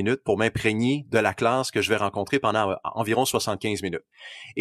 minutes, pour m'imprégner de la classe que je vais rencontrer pendant euh, environ 75 minutes.